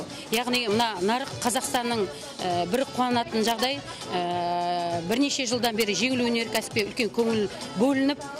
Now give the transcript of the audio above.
яғни мына нарық қазақстанның бір қуанатын жағдай бірнеше жылдан бері жеңіл өнеркәсіпке үлкен көңіл бөлініп